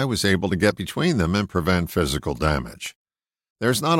was able to get between them and prevent physical damage. There's not